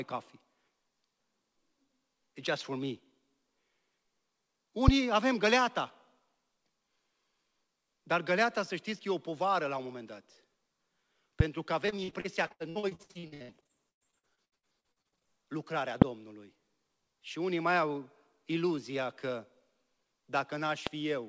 coffee. It's just for me. Unii avem găleata. Dar găleata, să știți că e o povară la un moment dat. Pentru că avem impresia că noi ținem lucrarea Domnului. Și unii mai au iluzia că dacă n-aș fi eu,